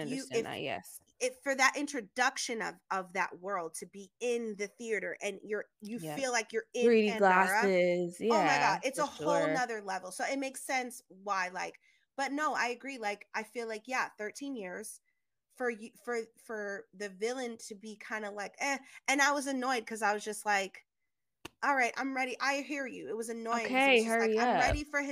you if, that, yes. if for that introduction of of that world to be in the theater and you're you yeah. feel like you're in 3D glasses. Yeah, oh my god, it's a whole sure. nother level. So it makes sense why like but no, I agree like I feel like yeah, 13 years for you for for the villain to be kind of like eh and I was annoyed cuz I was just like all right, I'm ready. I hear you. It was annoying. Okay, hurry like, up. I'm ready for him